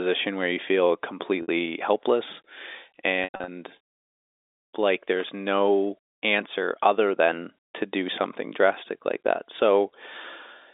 position where you feel completely helpless and like there's no answer other than to do something drastic like that. So